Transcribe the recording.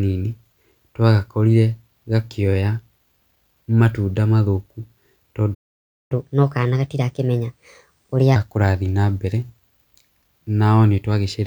kanini twagakorire gakĩoya matunda mathũku, tondũ no kana gatira kĩmenya ũrĩa kũrathiĩ na mbere, nao nĩtwagĩcereirwo